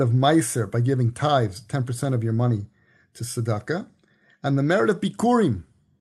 of meiser, by giving tithes, 10% of your money, to tzedakah, and the merit of bikurim.